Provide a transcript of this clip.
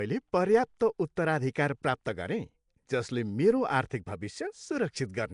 मैले पर्याप्त उत्तराधिकार प्राप्त गरेँ जसले मेरो आर्थिक भविष्य सुरक्षित